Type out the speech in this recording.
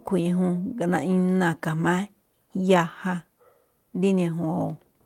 rúꞌkhue̱n ñajuun na̱ka̱ jma̱á yaja, díne juunꞌ